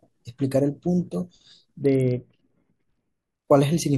explicar el punto de cuál es el